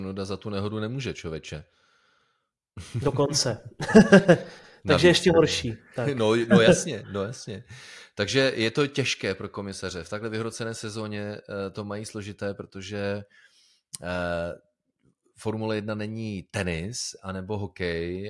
Tsunoda za tu nehodu nemůže, člověče. Dokonce. Takže ještě horší. Tak. No, no jasně, no jasně. Takže je to těžké pro komisaře. V takhle vyhrocené sezóně eh, to mají složité, protože eh, Formule 1 není tenis, anebo hokej,